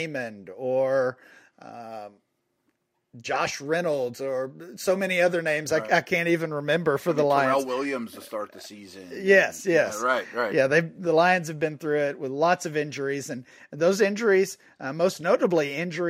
Raymond or um, Josh Reynolds or so many other names right. I, I, can't even remember for I mean, the Lions. Tyrell Williams to start the season. Yes, yes, yeah, right, right. Yeah, they the Lions have been through it with lots of injuries, and, and those injuries, uh, most notably injuries,